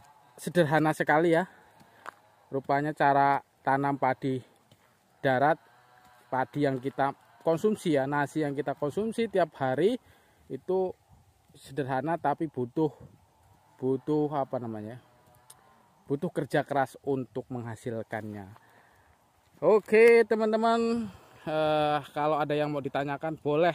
sederhana sekali ya rupanya cara tanam padi darat padi yang kita konsumsi ya nasi yang kita konsumsi tiap hari itu sederhana tapi butuh butuh apa namanya butuh kerja keras untuk menghasilkannya oke teman-teman eh, kalau ada yang mau ditanyakan boleh